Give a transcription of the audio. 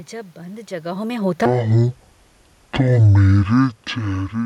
जब बंध जगहों में होता हूँ तो मेरे चेहरे